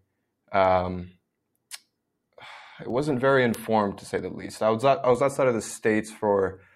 Um, it wasn't very informed, to say the least. I was I was outside of the states for